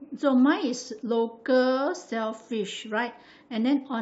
so mine is local shellfish right and then on